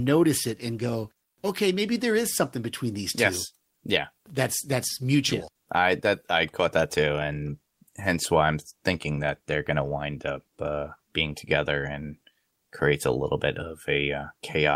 notice it and go, okay, maybe there is something between these two. Yes. Yeah. That's that's mutual. Yeah. I that I caught that too, and hence why I'm thinking that they're gonna wind up uh, being together and creates a little bit of a uh, chaotic